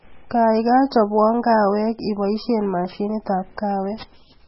Gaigai chopwon kaawek iboishen mashinitab kaawek